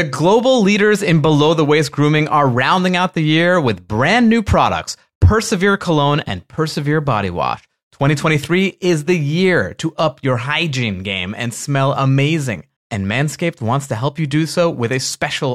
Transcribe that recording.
global leaders in below the waist grooming are rounding out the year with brand new products Persevere Cologne and Persevere Body Wash. 2023 is the year to up your hygiene game and smell amazing. And Manscaped wants to help you do so with a special